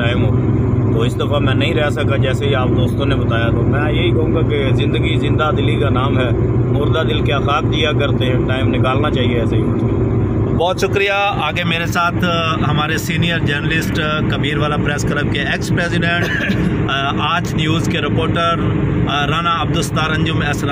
time हो तो इस दफ़ा मैं नहीं रह सका जैसे ही आप दोस्तों ने बताया तो मैं यही कहूँगा कि ज़िंदगी जिंदा दिली का नाम है मुर्दा दिल के खाक दिया करते हैं टाइम निकालना चाहिए ऐसे ही बहुत शुक्रिया आगे मेरे साथ हमारे senior journalist Kabirwala press club के एक्स प्रेसिडेंट आज न्यूज़ के रिपोर्टर राना अब्दुस्तार अंजुम एस